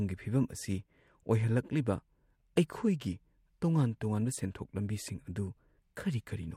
ꯐꯤꯚꯝ ꯑꯁꯤ ꯑꯣꯏꯍꯜꯂꯛꯂꯤꯕ ꯑꯩꯈꯣꯏꯒꯤ ꯇꯣꯉꯥꯟ-ꯇꯣꯉꯥꯟꯕ ꯁꯦꯟꯊꯣꯛ ꯂꯝꯕꯤꯁꯤꯡ ꯑꯗꯨ ꯀꯔꯤ ꯀꯔꯤꯅꯣ